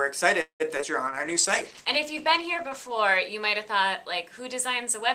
excited that you're on our new site. And if you've been here before, you might have thought, like, who designs a